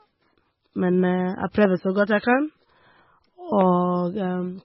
Men jeg prøver så godt jeg kan og